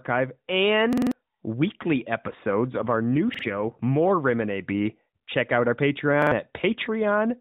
archive and weekly episodes of our new show, More Rim and AB, check out our Patreon at patreon.com